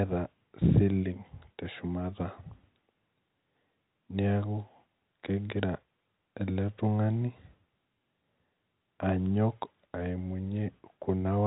ceiling teshumata. neeku kegira ele tungani, anyok aimunyie Kuna